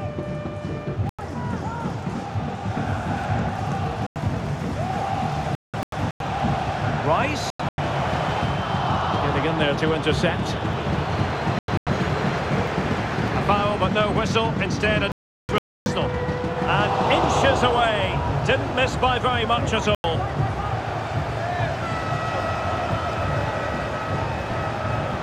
Rice. Getting in there to intercept. A foul, but no whistle. Instead, Arsenal. And inches away. Didn't miss by very much at all.